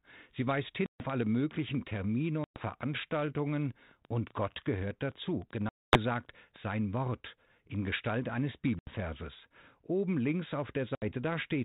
Sie weist hin alle möglichen Termine und Veranstaltungen und Gott gehört dazu, genauer gesagt sein Wort, in Gestalt eines Bibelverses. Oben links auf der Seite, da steht